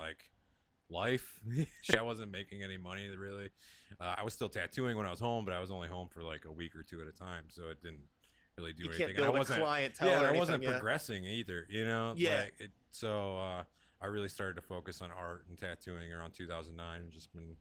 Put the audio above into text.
like life sure i wasn't making any money really uh, i was still tattooing when i was home but i was only home for like a week or two at a time so it didn't really do you anything. Can't build and I wasn't, a clientele yeah, I anything, wasn't yeah. progressing either. You know, yeah. Like it, so uh, I really started to focus on art and tattooing around 2009, and just been